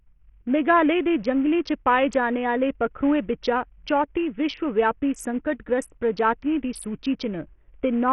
मेघालय दे जंगलें च पाए जाने आह्‌‌‌ले पक्खरुएं बिच्चा चौत्ती विश्वव्यापी संकटग्रस्त प्रजातियें दी सूची च न ते नौ